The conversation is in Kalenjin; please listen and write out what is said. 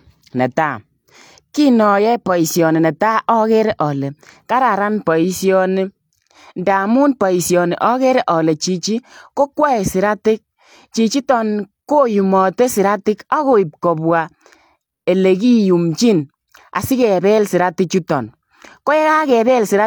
netai, kinoyor boisioni netai ager ale kararan boisioni ndamun boisioniagere ale chichi kokwee siratik chichiton koyumotei siratik akoip kopwa olekiyumchin asikebel siratik chuton koyakebel siratik